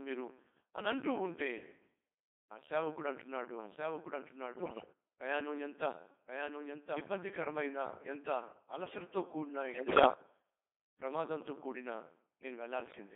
మీరు అని అంటూ ఉంటే ఆ సేవకుడు అంటున్నాడు ప్రయాణం ఎంత ఇబ్బందికరమైన ఎంత అలసటతో కూడిన ఎంత ప్రమాదంతో కూడిన నేను వెళ్ళాల్సిందే